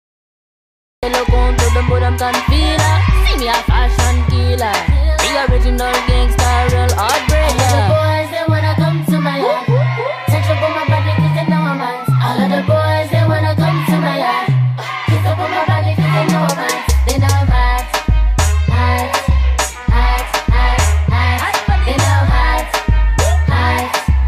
tell a count to them, but them can feel it. See me a fashion killer. The original gangster, real hard